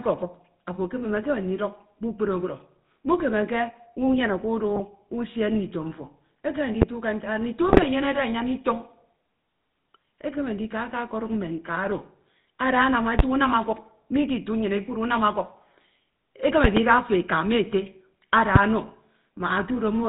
okuk ofo mmekeme ndiduk kupukpru okro, mukemeke unyeme ọkuk uda usie ndito nifo ekeme nditu ke nduk ndito emi eniyene ayan itọñ ekeme ndika ọkọduk. mme nka oro, ada anam ete unam ọkuk, mi ke itu nnyin ekuud unam ọkuk, ekeme ndida ofo eka mie efe eda emo mbak otudo mmo